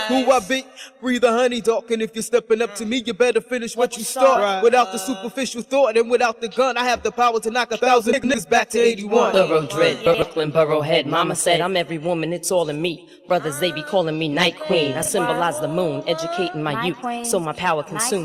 Who I be? breathe the honey, dog. And if you're stepping up to mm. me, me, you better finish what, what you start. Without the superficial thought and without the gun, I have the power to knock a thousand niggas back to 81. Thorough dread, yeah. Brooklyn, Mama said, I'm every woman, it's all in me. Brothers, they be calling me Night Queen. I symbolize the moon, educating my, youth. So my power consumes